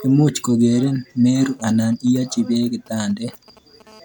Much kokerin meru anan iachi peek kitandet.